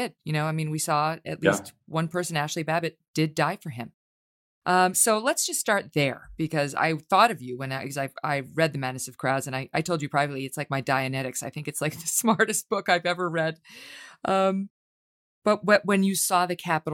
did. You know, I mean, we saw at least yeah. one person, Ashley Babbitt, did die for him. Um, so let's just start there because I thought of you when I, I, I read The Madness of Crowds and I, I told you privately it's like my Dianetics. I think it's like the smartest book I've ever read. Um, but what, when you saw the Capitol